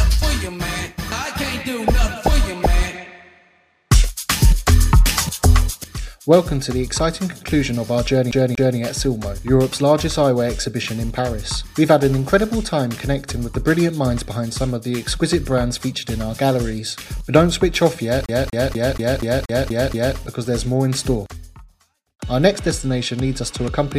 to the exciting conclusion of our journey at Silmo, Europe's largest eyewear exhibition in Paris. We've had an incredible time connecting with the brilliant minds behind some of the exquisite brands featured in our galleries. But don't switch off yet because there's more in store. Our next destination leads us to a company